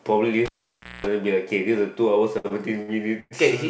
probably listening and then be like K this a two hour seventeen minutes